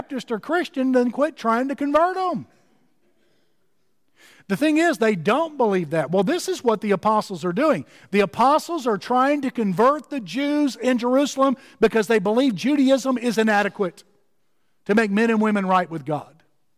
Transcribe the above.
Baptists are Christian, then quit trying to convert them. The thing is, they don't believe that. Well, this is what the apostles are doing. The apostles are trying to convert the Jews in Jerusalem because they believe Judaism is inadequate to make men and women right with God.